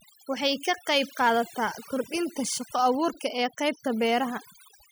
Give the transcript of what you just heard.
Waxay ka qaybqaadataa kordhinta shaqo-abuurka ee qaybta beeraha.